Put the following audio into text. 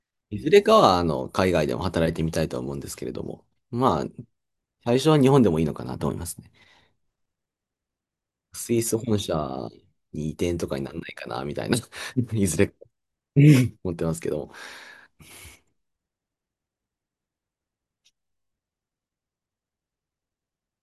いずれかは、あの、海外でも働いてみたいとは思うんですけれども、まあ、最初は日本でもいいのかなと思いますね。スイス本社に移転とかにならないかな、みたいな、いずれか思ってますけども。